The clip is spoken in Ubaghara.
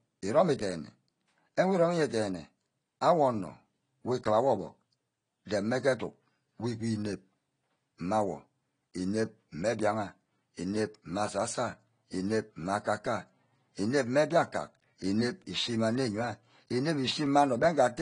iromi den-ne ke wor irome ye denne awor onor wor ikiba orbuck dem mme ke educk wor egbi inep mme awor, inep mme mbiaho, inep mme asa-sa awor, inep mme aka-ka wor, inep mme mbiaka, inep ishi mme anor eniha, inep ishi mme anor atte